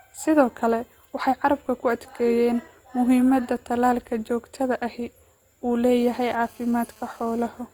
Sidoo kale, waxay carrabka ku adkeeyeen muhiimadda tallaalka joogtada ahi u leeyahay caafimaadka xoolaha.